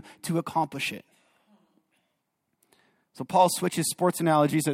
to accomplish it? So Paul switches sports analogies at